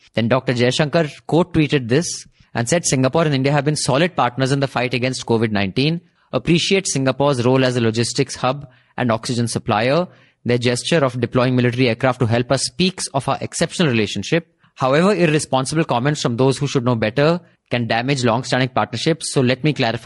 Then Dr. Jaishankar quote tweeted this and said Singapore and India have been solid partners in the fight against COVID 19, appreciate Singapore's role as a logistics hub and oxygen supplier, their gesture of deploying military aircraft to help us speaks of our exceptional relationship. However, irresponsible comments from those who should know better can damage long standing partnerships. So let me clarify